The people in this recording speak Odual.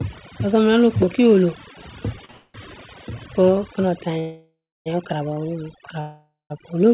ibha ana okpoki olo po pana oteny oka rab ologhi